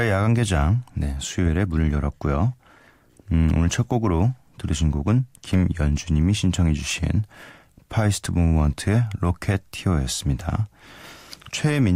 야간개장 네, 수요일에 문을 열었고요. 음, 오늘 첫 곡으로 들으신 곡은 김연주님이 신청해 주신 파이스트 무브먼트의 로켓티어였습니다.